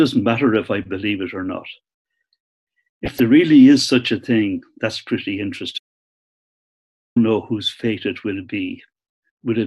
doesn't matter if I believe it or not. If there really is such a thing, that's pretty interesting. know whose fate it will be. Will it